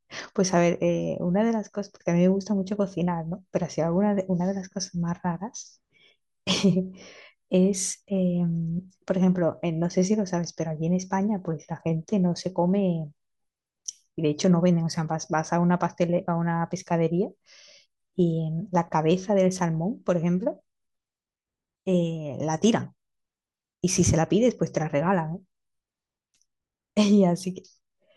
Pues a ver, eh, una de las cosas, porque a mí me gusta mucho cocinar, ¿no? Pero así alguna de, una de las cosas más raras es, eh, por ejemplo, eh, no sé si lo sabes, pero aquí en España, pues la gente no se come, y de hecho no venden, o sea, vas, vas a una pastele, a una pescadería y eh, la cabeza del salmón, por ejemplo, eh, la tiran. Y si se la pides, pues te la regala, ¿eh? Y así que,